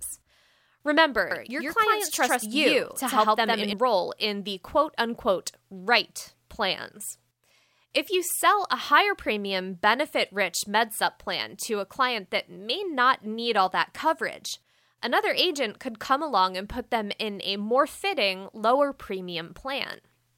Remember, your clients trust you to help them enroll in the quote unquote right plans. If you sell a higher premium benefit rich MedSup plan to a client that may not need all that coverage, another agent could come along and put them in a more fitting, lower premium plan.